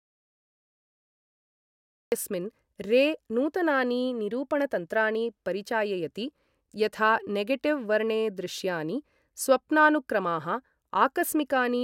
इत्यस्मिन्, रे नूतनानि निरूपणतन्त्राणि परिचाययति, यथा नेगेटिव् वर्णे दृश्यानि, स्वप्नानुक्रमाः, आकस्मिकानि